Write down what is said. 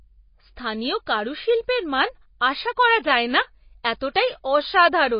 স্থানীয় কারুশিল্পের মান আশা করা যায় না এতটাই অসাধারণ!